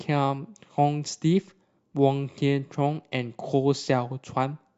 Kiah Hong Steve Wong Kwei Cheong and Koh Seow Chuan